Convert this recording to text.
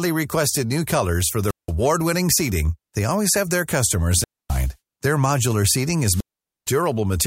requested new colors for award winning seating, they always have their customers Their modular seating durable